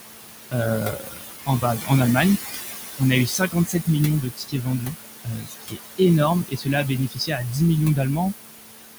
en, bas, en Allemagne on a eu 57 millions de tickets vendus, euh, ce qui est énorme, et cela a bénéficié à 10 millions d'Allemands,